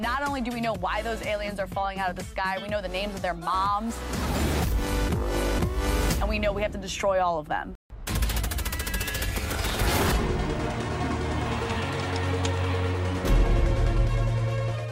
not only do we know why those aliens are falling out of the sky, we know the names of their moms. And we know we have to destroy all of them.